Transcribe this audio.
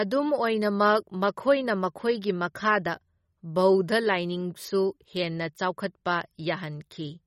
ꯑꯗꯨꯝ ꯑꯣꯏꯅꯃꯛ ꯃꯈꯣꯏꯅ ꯃꯈꯣꯏꯒꯤ ꯃꯈꯥꯗ ꯕꯧꯙ ꯂꯥꯏꯅꯤꯡꯁꯨ ꯍꯦꯟꯅ ꯆꯥꯎꯈꯠꯄ ꯌꯥꯍꯟꯈꯤ꯫